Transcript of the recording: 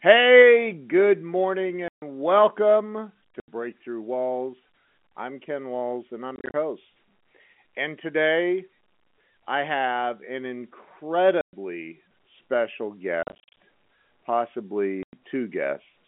Hey, good morning and welcome to Breakthrough Walls. I'm Ken Walls and I'm your host. And today I have an incredibly special guest, possibly two guests.